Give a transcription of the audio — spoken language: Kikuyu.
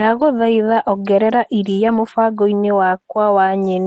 Ndagũthaitha ongerera iria mũbango-inĩ wakwa wa nyeni.